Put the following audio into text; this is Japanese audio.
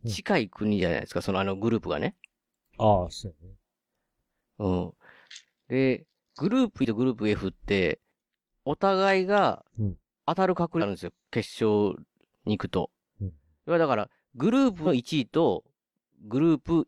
近い国じゃないですか、そのあのグループがね。ああ、そうね。うん。で、グループ とグループ F って、お互いが当たる確あるんですよ、決勝に行くと。うだから、グループ の1位と、グループ